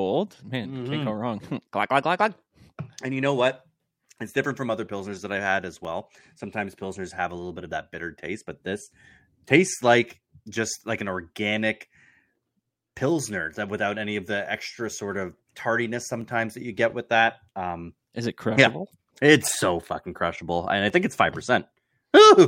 gold, man, mm-hmm. can't go mm-hmm. wrong. clack clack clack clack. And you know what? It's different from other pilsners that I've had as well. Sometimes pilsners have a little bit of that bitter taste, but this tastes like just like an organic pilsner that without any of the extra sort of tardiness sometimes that you get with that. Um, Is it crushable? Yeah. It's so fucking crushable. And I think it's 5%. Ooh,